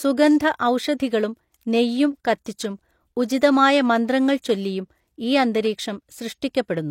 സുഗന്ധ ഔഷധികളും നെയ്യും കത്തിച്ചും ഉചിതമായ മന്ത്രങ്ങൾ ചൊല്ലിയും ഈ അന്തരീക്ഷം സൃഷ്ടിക്കപ്പെടുന്നു.